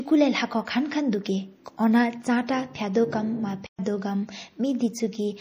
དུ་ཀ་དོ་དེ་ས་མ་ཟེན་ཅུ་གུ་ལེ་ལ་ཁོ་ཁན། ཁན་དེ་ཀོ་ཨ་ཅན་ཏ་ཕྱ་དོ་ཀམ།